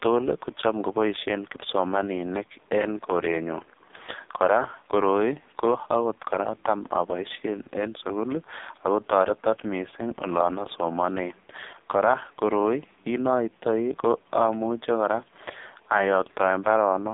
tugul ko cham koboisie kipsomaninik en koren nyun, kora korip ko kora tam aboishen en sugul akotoreti mising Olean somane kora koroi kit naitoi ko amuche kora ayoktoen baronok